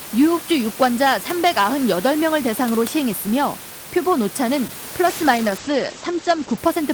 뉴욕주 유권자 398명을 대상으로 시행했으며 표본 오차는 플러스 마이너스 3.9%포인트입니다.